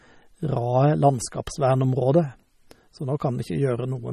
Raet landskapsvernområde, så nå kan vi ikke gjøre noen